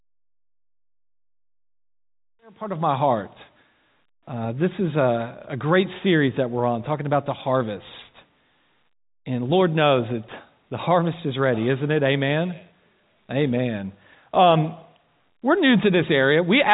share a little bit with you guys, to be able to share part of my heart. Uh, this is a, a great series that we're on, talking about the harvest. And Lord knows that the harvest is ready, isn't it? Amen. Amen. Um, we're new to this area. We